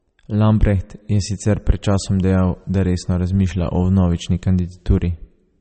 Lampreht je sicer pred časom dejal, da resno razmišlja o vnovični kandidaturi.